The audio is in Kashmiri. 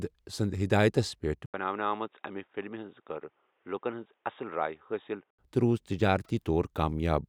سٕنٛدِ ہدایتس منٛز بناونہٕ آمژِ امہِ فِلمہِ کٔر لُکن ہٕنٛز اَصٕل راے حٲصِل تہٕ روُز تِجارتی طور کامیٲب ۔